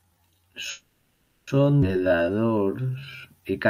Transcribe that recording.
Són depredadors i